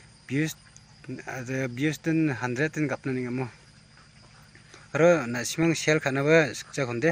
বিয়স বিয়স দিন হান্ড্রেড দিন গাপনানি আমো আর সিমং সেল খানব যখন দে